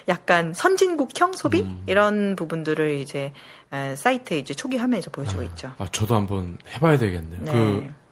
약간 선진국형 소비 음. 이런 부분들을 이제 사이트 이제 초기 화면에서 보여주고 아, 있죠. 아, 저도 한번 해봐야 되겠네요. 그 네. 그